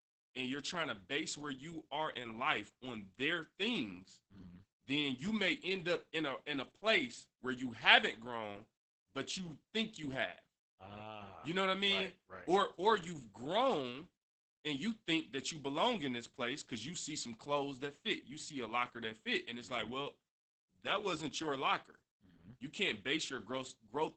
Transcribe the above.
and you're trying to base where you are in life on their things, mm-hmm. then you may end up in a in a place where you haven't grown, but you think you have. Ah, you know what I mean? Right, right. Or or you've grown and you think that you belong in this place because you see some clothes that fit, you see a locker that fit, and it's like, mm-hmm. well, that wasn't your locker. Mm-hmm. You can't base your growth growth